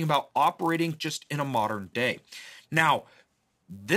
about operating just in a modern day. Now, this